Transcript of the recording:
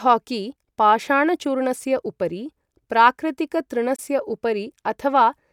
hockey पाषाणचूर्णस्य उपरि, प्राकृतिकतृणस्य उपरि, अथवा